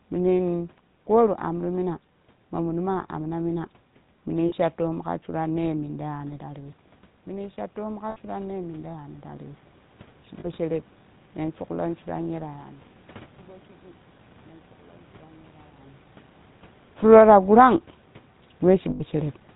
minin koru amru mina ma mun maa ama mina mini shatom ka shiranne minda yani minim shatom ka shuranne minta yani riwit chiɓo sheerep nen shuklon suranne ta yani chiɓo shuji nen shuklon suran yera yani furrora gurang we chibo sherep